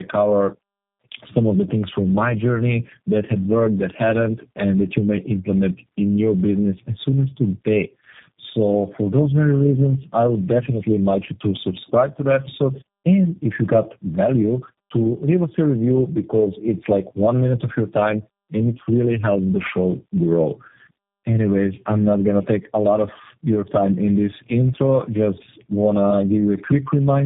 cover some of the things from my journey that had worked, that hadn't, and that you may implement in your business as soon as today. So, for those very reasons, I would definitely invite you to subscribe to the episode. And if you got value, to leave us a review because it's like one minute of your time and it really helps the show grow. Anyways, I'm not gonna take a lot of your time in this intro. Just wanna give you a quick reminder